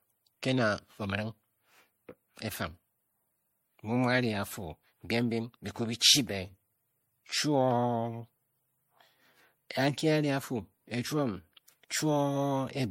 ke na omiring e fang mu mu a ri a Fu Biem mbin bi kwu bi chu be chuoo. a a nki a-ri a Fu erwom chuoo e-be